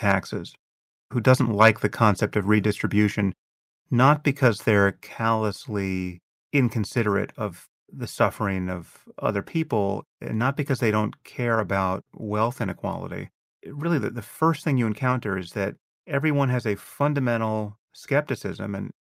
taxes, who doesn't like the concept of redistribution, not because they're callously inconsiderate of the suffering of other people, not because they don't care about wealth inequality. really, the, the first thing you encounter is that everyone has a fundamental skepticism, and